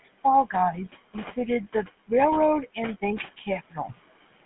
'fall guys' included the railroad and bank capital.